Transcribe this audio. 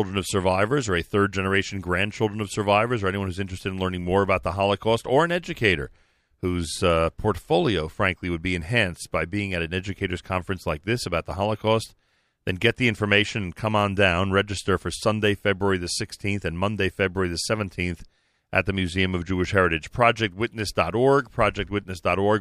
children of survivors or a third generation grandchildren of survivors or anyone who's interested in learning more about the Holocaust or an educator whose uh, portfolio, frankly, would be enhanced by being at an educators conference like this about the Holocaust, then get the information and come on down. Register for Sunday, February the 16th and Monday, February the 17th at the Museum of Jewish Heritage, projectwitness.org, projectwitness.org,